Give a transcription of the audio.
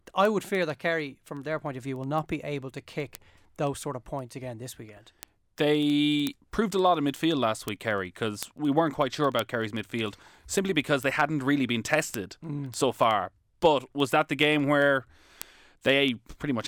I would fear that Kerry, from their point of view, will not be able to kick those sort of points again this weekend. They proved a lot of midfield last week, Kerry, because we weren't quite sure about Kerry's midfield simply because they hadn't really been tested mm. so far. But was that the game where they pretty much